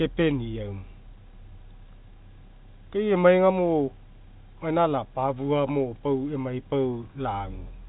kepeniao ke oi emai agamo gaina alapafua ma lamai pau lague.